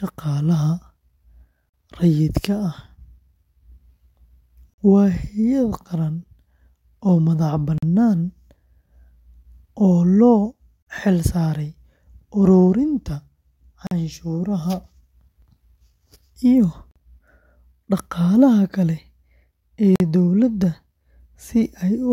shaqaalaha rayidka ah, waa hay’ad qaran oo madax-bannaan oo loo xil saaray ururinta canshuuraha iyo dhaqaalaha kale ee dowladda si ay u